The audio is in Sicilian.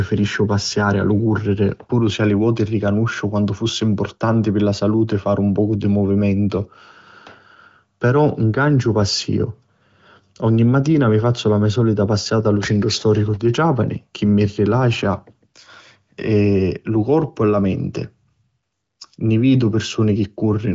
prifirisciu passiari a lu curriri puru si a li voti ricanusciu quantu fussi mpurtanti pi la saluti fari un pocu di muvimentu. Però 'n canciu passiu, ogni matina mi fazzu la me solita passiata a lu centru storicu di Trapani chi mi riciala lu corpu e la menti. Ni vidu pirsuni chi currinu